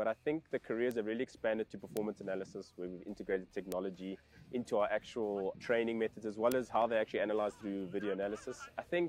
but I think the careers have really expanded to performance analysis, where we've integrated technology into our actual training methods, as well as how they actually analyze through video analysis. I think